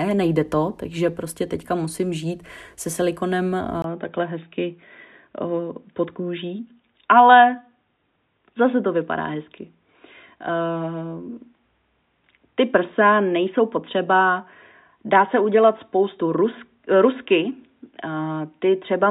nejde to, takže prostě teďka musím žít se silikonem uh, takhle hezky uh, pod kůží. Ale zase to vypadá hezky. Uh, ty prsa nejsou potřeba, dá se udělat spoustu rus, rusky, uh, ty třeba